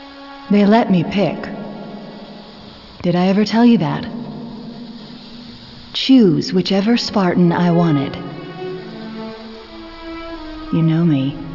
They let me pick. Did I ever tell you that? Choose whichever Spartan I wanted. You know me.